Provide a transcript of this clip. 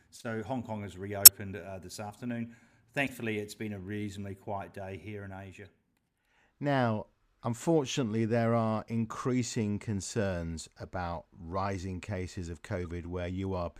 So Hong Kong has reopened uh, this afternoon. Thankfully, it's been a reasonably quiet day here in Asia. Now, Unfortunately, there are increasing concerns about rising cases of COVID where you are,